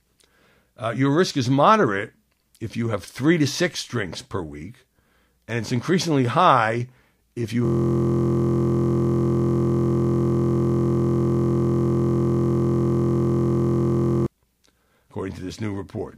Uh, your risk is moderate if you have three to six drinks per week. And it's increasingly high if you according to this new report.